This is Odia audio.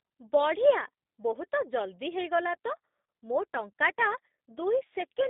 ବଢ଼ିଆ । ବହୁତ ଜଲ୍ଦି ହେଇଗଲା ତ! ମୋ ଟଙ୍କାଟା ଦୁଇ ସେକେଣ୍ଡ୍